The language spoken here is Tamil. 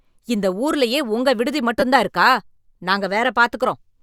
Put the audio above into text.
இந்த ஊர்லயே உங்க விடுதி மட்டும் தான் இருக்கா, நாங்க வேற பாத்துக்குறோம்.